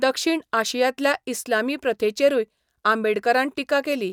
दक्षिण आशियांतल्या इस्लामी प्रथेचेरूय आंबेडकरान टिका केली.